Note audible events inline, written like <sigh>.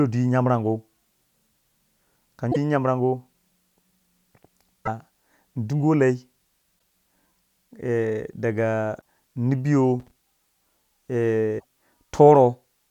dwi yemrangu kan yi jamrangu a din guwei lai <hesitation> da ga nibiyo, toro,